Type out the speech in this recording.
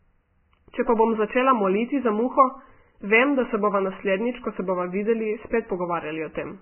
Če pa bom začela moliti za Muho, vem, da se bova naslednjič, ko se bova videli, spet pogovarjali o tem.